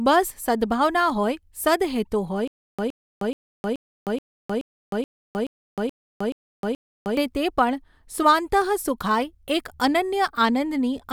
બસ સદ્ભાવના હોય, સદ્હેતુ હોય, અને તે પણ સ્વાંતઃ સુખાય, એક અનન્ય આનંદની